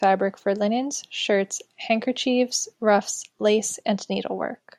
fabric for linens, shirts, handkerchieves, ruffs, lace and needlework.